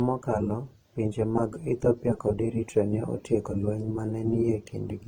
mokalo, pinje mag Ethiopia kod Eritrea ne otieko lweny ma ne nie kindgi